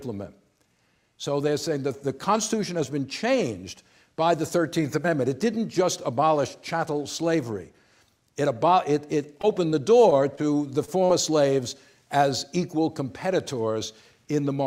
implement. So they're saying that the Constitution has been changed by the 13th Amendment. It didn't just abolish chattel slavery, it, it, it opened the door to the former slaves as equal competitors in the